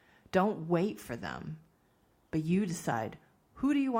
Don't wait for them. But you decide who do you